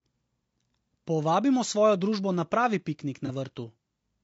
Povabimo svojo družbo na pravi piknik na vrtu.